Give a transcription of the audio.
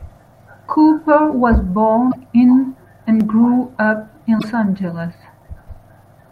Cooper was born in and grew up in Los Angeles.